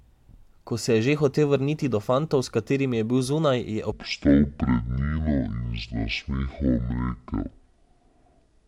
Ko se je že hotel vrniti do fantov, s katerimi je bil zunaj, je obstal pred Nino in z nasmehom rekel: